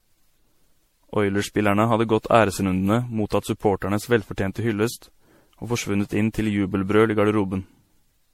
Oilers-spillerne hadde gått æresrundene, mottatt supporternes velfortjente hyllest og forsvunnet inn til jubelbrøl i garderoben.